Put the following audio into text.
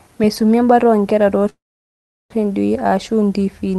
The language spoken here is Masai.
Meisimu e mbata oo nkera too redioi aashu ntiifini